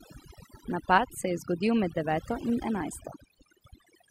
Napad se je zgodil med deveto in enajsto.